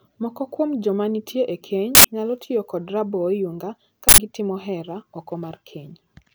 Moko kuom joma nitie e keny nyalo tiyo kod raboo oyunga ka gitimo hera oko mar keny.